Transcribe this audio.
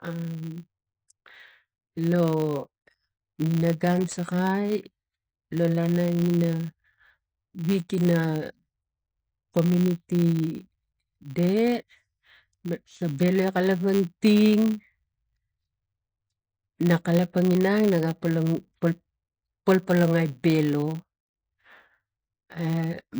Lo in gun sakai lo lana ina wik ina komuniti de a bele kalapang tin na kalapang inang na kalapang inang na ga palangan pal palanganai pelo a